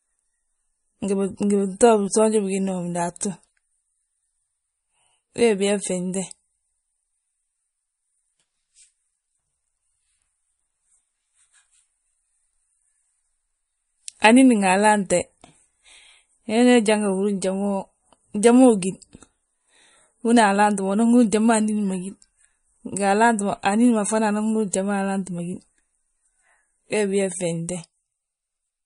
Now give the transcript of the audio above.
ngi binto bisoonji bigilli ma bindaatu, wee biyaa fnyeŋde. Anín nga alaante, hinooni he janga húri njal mo ugín, húna alaanti ma unan húri njali ma anín ma gíni, nga alaanti ma, anín ma fana anan húri njali ma alaanti ma gín, wee biyaa fyeŋnde.